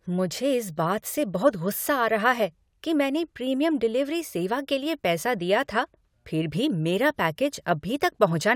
मुझे इस बात से बहुत गुस्सा आ रहा है कि मैंने प्रीमियम डिलीवरी सेवा के लिए पैसा दिया था फिर भी मेरा पैकेज अभी तक पहुँचा